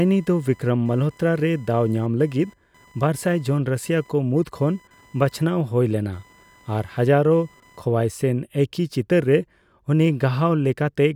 ᱥᱟᱭᱱᱤ ᱫᱚ ᱵᱤᱠᱠᱨᱚᱢ ᱢᱟᱞᱦᱳᱛᱛᱨᱟ ᱨᱮ ᱫᱟᱣᱧᱟᱢ ᱞᱟᱹᱜᱤᱫ ᱵᱟᱨᱥᱟᱭ ᱡᱚᱱ ᱨᱟᱹᱥᱤᱭᱟᱹ ᱠᱚ ᱢᱩᱫᱽ ᱠᱷᱚᱱ ᱵᱟᱪᱷᱱᱟᱣ ᱦᱳᱭ ᱞᱮᱱᱟ ᱟᱨ ᱦᱟᱡᱟᱨᱳ ᱠᱷᱳᱣᱟᱭᱥᱮᱱ ᱮᱹᱭᱥᱤ ᱪᱤᱛᱟᱹᱨ ᱨᱮ ᱩᱱᱤ ᱜᱟᱦᱟᱣ ᱞᱮᱠᱟᱛᱮᱭ